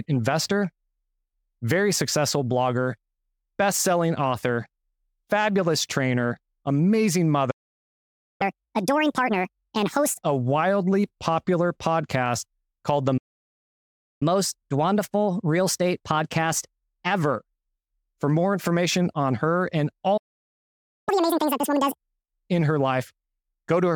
investor, very successful blogger, best selling author, fabulous trainer, amazing mother, adoring partner, and hosts a wildly popular podcast called the Most Dwanderful Real Estate Podcast Ever. For more information on her and all the amazing things that this woman does in her life, go to